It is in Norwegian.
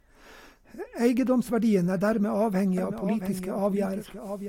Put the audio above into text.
Eigedomsverdien er dermed avhengig av politiske avgjerder.